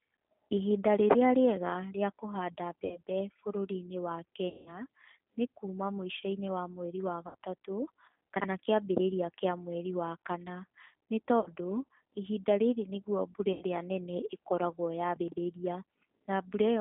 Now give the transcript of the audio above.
Ihinda rĩrĩa rĩega rĩa kũhanda mbembe bũrũri-inĩ wa Kenya, nĩ kuuma mũico-inĩ wa mweri wa gatatũ, kana kĩambĩrĩria kĩa mweri wa kana, nĩ tondũ ihinda rĩrĩ nĩguo mbura ĩrĩa nene ĩkoragwo yambĩrĩria, na mbura ĩyo